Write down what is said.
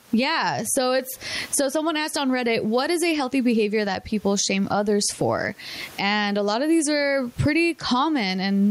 Yeah. So it's so someone asked on Reddit, what is a healthy behavior that people shame others for? And a lot of these are pretty common and